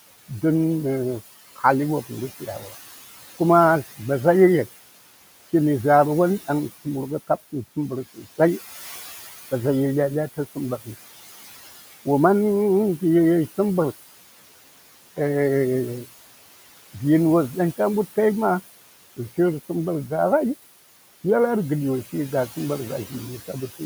don nə hali wopm gə sayawa kuma basayi chinə zar won daŋ nə murgə kab kən səmbər sosai basayi yi lyalya tə səmbərəŋ wo man mbi səmbər vin wos daŋ cha mbutkai wo tlər səmbər ga ŋai nyalar gəɗi woshi ga səmbər ŋa:i ɗa vini sabotə